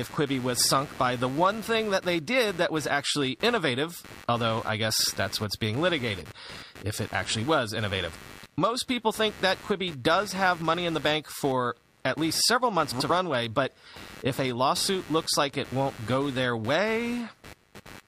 if Quibi was sunk by the one thing that they did that was actually innovative, although I guess that's what's being litigated, if it actually was innovative. Most people think that Quibi does have money in the bank for at least several months of runway, but if a lawsuit looks like it won't go their way,